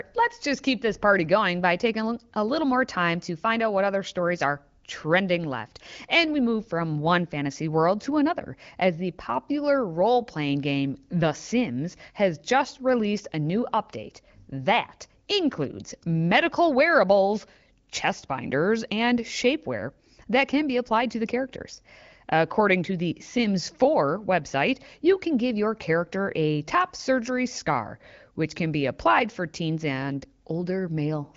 let's just keep this party going by taking a little more time to find out what other stories are trending left. And we move from one fantasy world to another as the popular role playing game The Sims has just released a new update that includes medical wearables, chest binders, and shapewear that can be applied to the characters. According to the Sims 4 website, you can give your character a top surgery scar, which can be applied for teens and older male